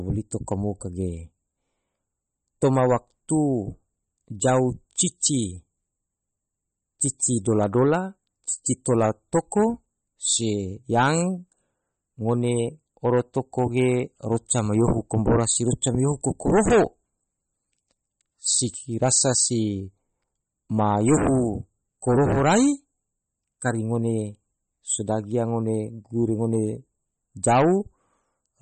bolito kamo kage toma waktu jau cici. cici dola dola cici tola toko se yang ngone oro toko ge raca ma yohu kambo roca yohu kokoroho si rasa si ma yohu koroho rai kari ngone sodagi iya ngone gure ngone jau